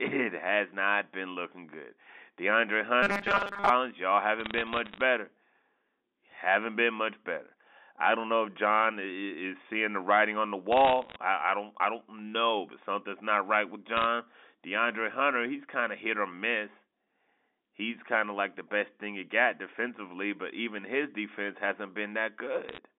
it has not been looking good. DeAndre Hunter, John Collins, y'all haven't been much better. Haven't been much better. I don't know if John is seeing the writing on the wall. I, I don't I don't know, but something's not right with John. DeAndre Hunter, he's kind of hit or miss. He's kind of like the best thing you got defensively, but even his defense hasn't been that good.